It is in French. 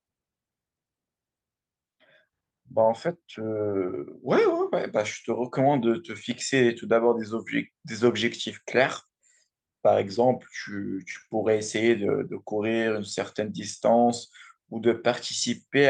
Bah en fait, euh, ouais, ouais, ouais, bah, je te recommande de te fixer tout d'abord des objec- des objectifs clairs. Par exemple, tu, tu pourrais essayer de, de courir une certaine distance ou de participer